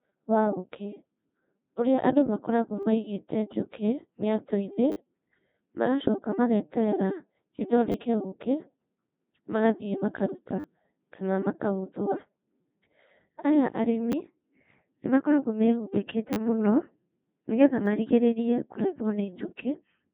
wa ũkĩ ũrĩa andũ makoragwo maigĩte njũkĩ mĩatũ-inĩ magacoka mageterera cithondeke ũkĩ magathĩe makaruta kana makaũthũa. Aya arĩmi nĩmakoragwo mehumbĩkĩte mũno nĩgetha marigĩrĩrie kũrathwo nĩ njũkĩ